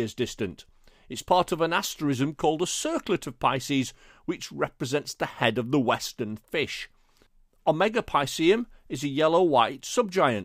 years distant is part of an asterism called a circlet of Pisces, which represents the head of the western fish. Omega Piscium is a yellow-white subgiant.